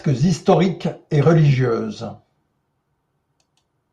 historiques et religieuses.